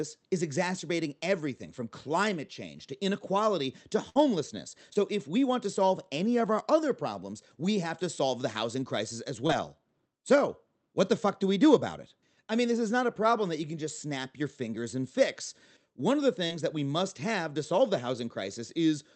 is exacerbating everything from climate change to inequality to homelessness. So, if we want to solve any of our other problems, we have to solve the housing crisis as well. So, what the fuck do we do about it? I mean, this is not a problem that you can just snap your fingers and fix one of the things that we must have to solve the housing crisis is